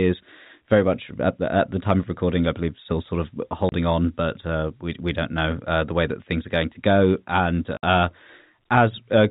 is very much at the, at the time of recording, I believe, still sort of holding on, but uh, we, we don't know uh, the way that things are going to go. And uh, as a